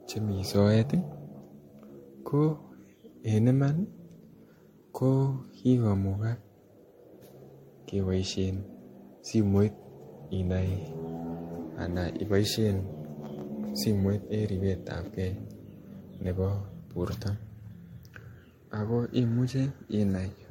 che mi soet i, ko en iman kikomukak kepaishen simoit inai anan ipaishe simoit en ripetap gei nepo porto. Ako imuchi inai